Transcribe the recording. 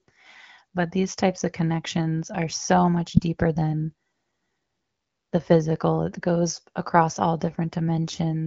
But these types of connections are so much deeper than the physical. It goes across all different dimensions.